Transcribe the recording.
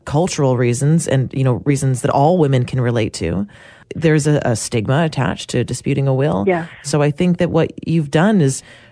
cultural reasons and you know reasons that all women can relate to there's a, a, stigma attached to disputing a will. Yeah. So I think that what you've done is